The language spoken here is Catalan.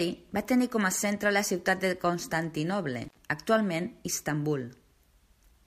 va tenir com a centre la ciutat de Constantinoble, actualment Istanbul.